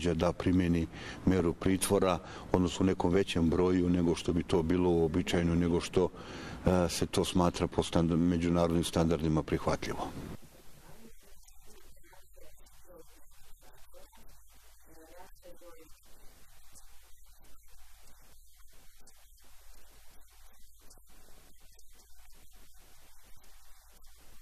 da primjeni meru pritvora, odnosno u nekom većem broju nego što bi to bilo običajno, nego što e, se to smatra po međunarodnim standardima prihvatljivo.